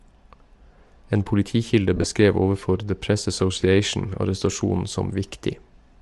En politikilde beskrev overfor The Press Association arrestasjonen som «viktig».